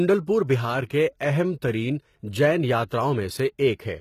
کنڈل پور بہار کے اہم ترین جین یاتراؤں میں سے ایک ہے۔